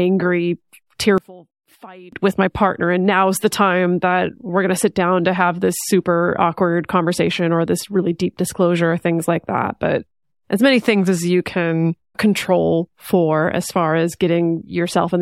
angry, tearful fight with my partner and now's the time that we're going to sit down to have this super awkward conversation or this really deep disclosure things like that but as many things as you can control for as far as getting yourself and